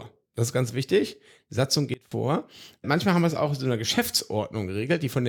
Das ist ganz wichtig. Die Satzung geht vor. Manchmal haben wir es auch in einer Geschäftsordnung geregelt, die von